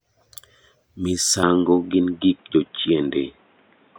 Misango gin gik jo chiende.